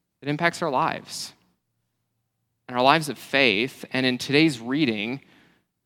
that impacts our lives and our lives of faith. And in today's reading,